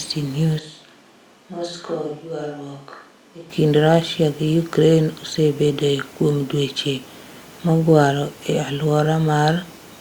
News, Moskow Ywaruok e kind Russia gi Ukraine osebedoe kuom dweche mogwaro e alwora mar